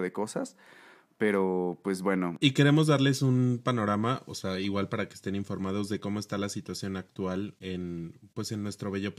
de cosas. Pero pues bueno. Y queremos darles un panorama, o sea, igual para que estén informados de cómo está la situación actual en pues en nuestro bello